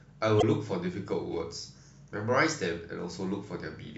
I will look for difficult words memorise them and also look for their